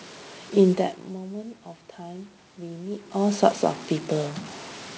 in that moment of time we meet all sorts of people